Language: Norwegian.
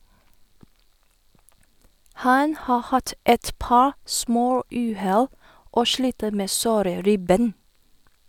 Han har hatt et par småuhell og sliter med såre ribben.